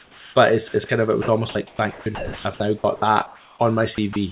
but it's it's kind of it was almost like thank goodness I've now got that on my CV